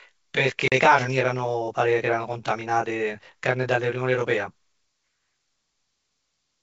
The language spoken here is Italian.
perché le carni erano, pare che erano contaminate, carne dall'Unione Europea.